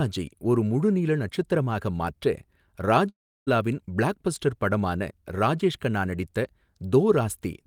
ஒரு முழுநீள நட்சத்திரமாக மாற்ற ராஜ் கோஸ்லாவின் பிளாக்பஸ்டர் படமான ராஜேஷ் கன்னா நடித்த தோ ராஸ்தே